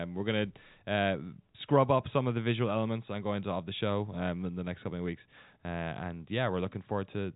we're gonna uh, scrub up some of the visual elements I'm going to of the show um, in the next couple of weeks, uh, and yeah, we're looking forward to,